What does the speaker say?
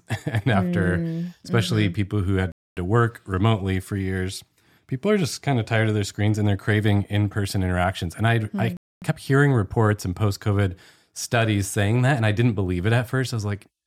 and after mm, mm-hmm. especially people who had to work remotely for years, people are just kind of tired of their screens and they're craving in person interactions. And I I hmm. kept hearing reports and post COVID studies saying that, and I didn't believe it at first. I was like,